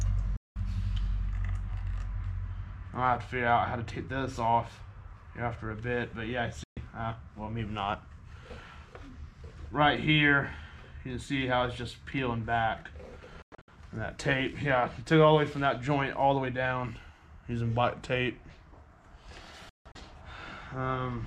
might have to figure out how to take this off after a bit. But yeah, I see, uh, well, maybe not. Right here, you can see how it's just peeling back. And that tape, yeah, it took all the way from that joint all the way down using black tape. Um,